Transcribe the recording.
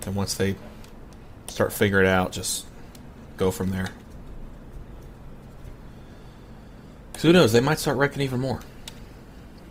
and once they start figuring it out, just go from there. Because who knows, they might start wrecking even more.